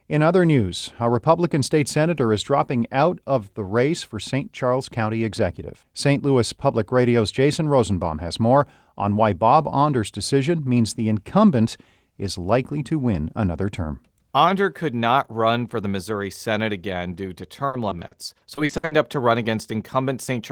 In other news, a Republican state senator is dropping out of the race for St. Charles County executive. St. Louis Public Radio's Jason Rosenbaum has more on why Bob Onder's decision means the incumbent is likely to win another term. Onder could not run for the Missouri Senate again due to term limits, so he signed up to run against incumbent St.